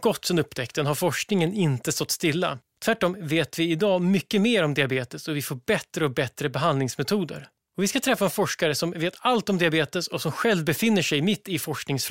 gått sedan upptäckten har forskningen inte stått stilla Tvärtom vet vi idag mycket mer om diabetes och vi får bättre och bättre behandlingsmetoder. Och vi ska träffa en forskare som vet allt om diabetes och som själv befinner sig mitt i forskningsfronten,